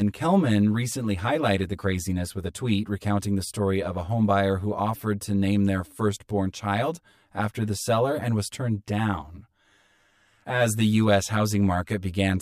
Kelman recently highlighted the craziness with a tweet recounting the story of a homebuyer who offered to name their firstborn child after the seller and was turned down. As the U.S. housing market began